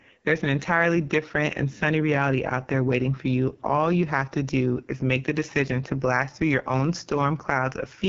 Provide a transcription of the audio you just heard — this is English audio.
There's an entirely different and sunny reality out there waiting for you. All you have to do is make the decision to blast through your own storm clouds of